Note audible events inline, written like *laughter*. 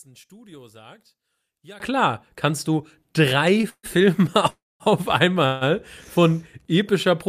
ein Studio sagt, ja klar, kannst du drei *laughs* Filme auf einmal von epischer